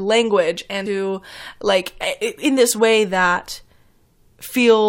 language and to like in this way that feels